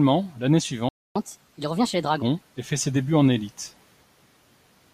l'année suivante, il revient chez les Dragons et fait ses débuts en Elite.